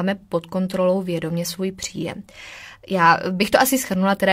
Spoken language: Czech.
pod kontrolou vědomě svůj příjem. Já bych to asi schrnula teda